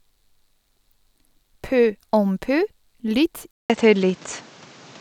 PØ OM PØ - litt etter litt.